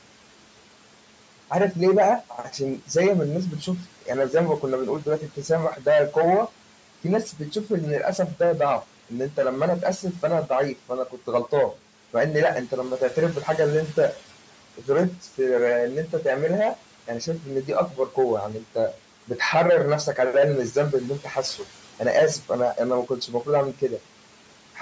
عارف ليه بقى عشان زي ما الناس بتشوف يعني زي ما كنا بنقول دلوقتي التسامح ده قوة في ناس بتشوف ان للاسف ده ضعف ان انت لما انا اتأسف فانا ضعيف فانا كنت غلطان مع ان لا انت لما تعترف بالحاجة اللي انت غلطت في ان انت تعملها يعني شايف ان دي اكبر قوة يعني انت بتحرر نفسك على الاقل من الذنب اللي انت حاسه انا اسف انا انا ما كنتش المفروض اعمل كده